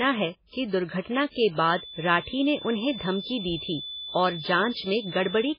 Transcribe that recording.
है कि दुर्घटना के बाद राठी ने उन्हें धमकी दी थी और जाँच में गड़बड़ी